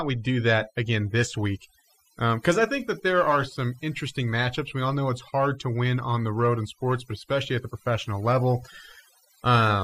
we'd do that again this week. Because um, I think that there are some interesting matchups. We all know it's hard to win on the road in sports, but especially at the professional level. Um,